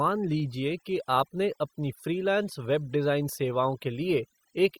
मान लीजिए कि आपने अपनी फ़्रीलांस वेब डिज़ाइन सेवाओं के लिए एक